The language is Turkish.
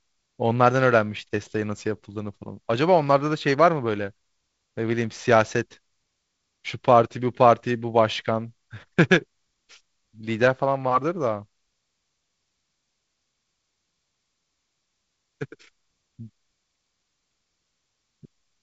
Onlardan öğrenmiş Tesla'yı nasıl yapıldığını falan. Acaba onlarda da şey var mı böyle? Ne bileyim siyaset. Şu parti bu parti bu başkan. Lider falan vardır da.